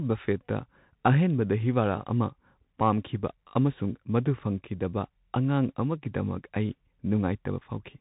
ꯕꯐꯦꯠꯇ ꯑꯍꯦꯟꯕ ꯗꯥꯍꯤ ꯋꯥꯗꯥ ꯑꯃ ꯄꯥꯝꯈꯤꯕ ꯑꯃꯁꯨꯡ ꯃꯗꯨ ꯐꯪꯈꯤꯗꯕ ꯑꯉꯥꯡ ꯑꯃꯒꯤꯗꯃꯛ ꯑꯩ ꯅꯨꯡꯉꯥꯏꯇꯕ ꯐꯥꯎꯈꯤ ꯫